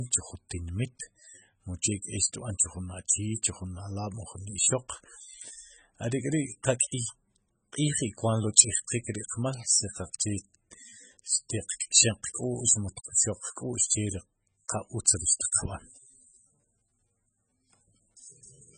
chu ri jun tinmiit, mu che k'eex jroq tb'an chu jun achii, chu jun alab'mu chu jun ixoq are'k'ri qa k'iy q'iij i kwaat lo ich'jtjiq qmaal, si qaqche ti'q k'sa'qk'u'x mu tq'xoe qk'u'x che ri qa utz tiq b'an.